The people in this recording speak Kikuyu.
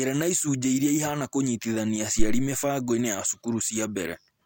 Njĩra na Icunjĩ Iria Ihaana cia Kũnyitithania Aciari Mĩbango-inĩ ya Cukuru cia Mbere